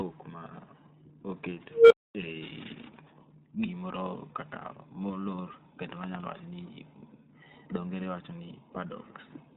dhok ma oket ei gimoro kaka molor. Kendo wanyalo wacho ni, dho ngere wacho ni paddocks.